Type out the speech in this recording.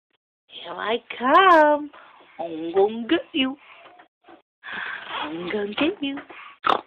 Here I come. I'm gonna get you. I'm gonna get you.